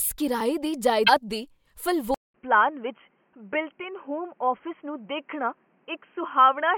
ਕਿਰਾਏ ਦੀ ਜਾਇਦਾਦ ਦੇ ਫ਼ਲਵੋਰ ਪਲਾਨ ਵਿੱਚ ਬਿਲਟ ਇਨ ਹੋਮ ਆਫ਼ਿਸ ਨੂੰ ਦੇਖਣਾ ਇੱਕ ਸੁਹਾਵਣਾ